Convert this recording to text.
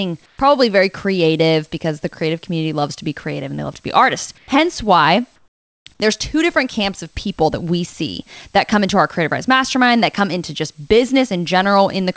probably very creative because the creative community loves to be creative and they love to be artists. Hence why there's two different camps of people that we see that come into our Creative Rise Mastermind, that come into just business in general in the